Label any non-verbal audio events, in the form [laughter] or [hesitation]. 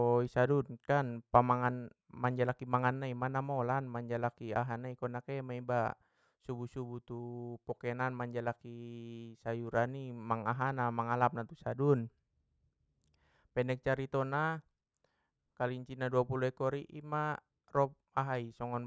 i sadun kan pamangan- manjalaki mangan nai ma namolan manjalaki aha nai angkon na ke ma iba subuh subuh tu pokenan manjalaki sayuran i mang aha na mang alap na tu sadun. Pendek caritona kalinci na dua pulu ekor ima rob aha [hesitation] songon